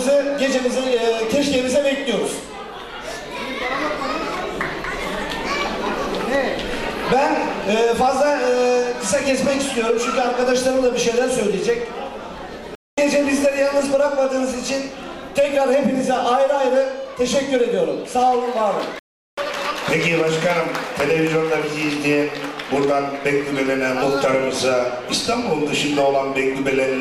gecemize, e, keşkeğimize bekliyoruz. Ben e, fazla e, kısa kesmek istiyorum çünkü arkadaşlarım da bir şeyler söyleyecek. gece bizleri yalnız bırakmadığınız için Tekrar hepinize ayrı ayrı teşekkür ediyorum. Sağ olun, var olun. Peki başkanım, televizyonda bizi izleyen buradan Beklübelen'e, muhtarımıza, İstanbul dışında olan Beklübelenlilere